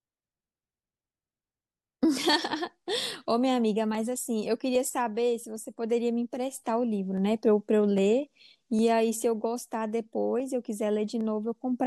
Ô, minha amiga, mas assim, eu queria saber se você poderia me emprestar o livro, né? Pra eu, pra eu ler. E aí, se eu gostar depois, eu quiser ler de novo, eu comprar